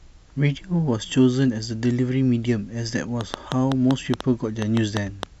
radio was chosen as the delivery medium as that was how most people got their news then